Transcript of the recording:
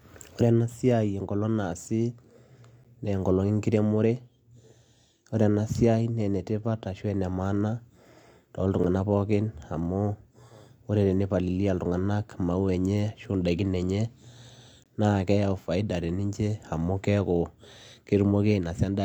Ore ena siai enkolong' naasi naa enkolong' enkiremore ore ena siai naa enetipata ashu aa ene maana toltung'anak pookin amu ore tenipalilia iltunganak imaua enye ashu ndaikin enye naa keyau faida teninche amu keeku ketumoki ainosa endaa